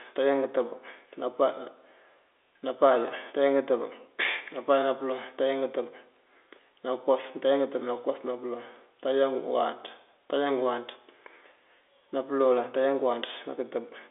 ngёtёb nápáaj, ngёntáajá ngёtёb nápáaj nápёloŋ, ngёntáajá ngёtёb nákёwas, ngёntáajá ngёtёb nákёwas nápёloŋ, ngёntáajá ngёwáanţ, ngёntáajá ngёwáanţ nápёloolan, ngёntáajá ngёwáanţ nákёtёb,